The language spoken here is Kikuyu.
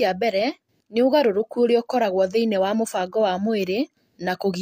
kĩa mbere nĩ ũgarũrũku ũrĩa ũkoragwo thĩinĩ wa mũbango wa mwĩrĩ wa